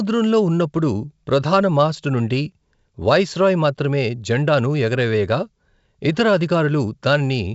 సముద్రంలో ఉన్నప్పుడు, ప్రధాన మాస్ట్ నుండి వైస్రాయ్ మాత్రమే జెండాను ఎగురవేయగా, ఇతర అధికారులు దానిని